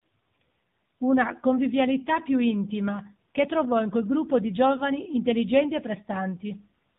Una convivialità più intima, che trovò in quel gruppo di giovani intelligenti e prestanti.